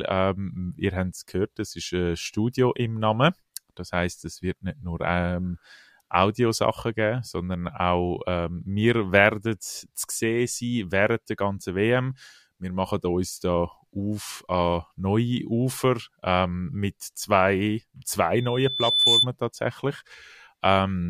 ähm, ihr habt es gehört, das ist ein äh, Studio im Namen. Das heißt, es wird nicht nur ähm, Audiosachen geben, sondern auch ähm, wir werden zu sehen sein während der ganzen WM. Wir machen uns da auf an neue Ufer ähm, mit zwei, zwei neuen Plattformen tatsächlich. Ähm,